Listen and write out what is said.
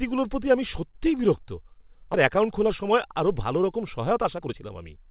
নীতিগুলোর প্রতি আমি সত্যিই বিরক্ত! অ্যাকাউন্ট খোলার সময় আরও ভালোরকম সহায়তা আশা করেছিলাম আমি।